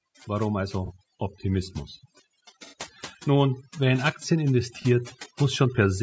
Warum also Optimismus? Nun, wer in Aktien investiert, muss schon per